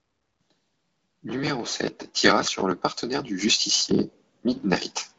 Numéro Sept tira sur le partenaire du justicier, Midnight.